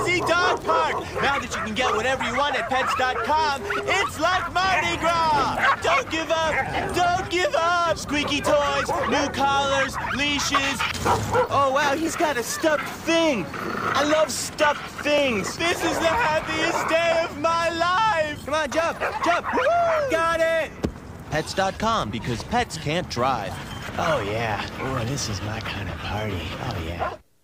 dog park. Now that you can get whatever you want at pets.com, it's like Mardi Gras. Don't give up. Don't give up. Squeaky toys, new collars, leashes. Oh, wow, he's got a stuffed thing. I love stuffed things. This is the happiest day of my life. Come on, jump, jump. Woo! Got it. Pets.com because pets can't drive. Oh, yeah. Oh, this is my kind of party. Oh, yeah.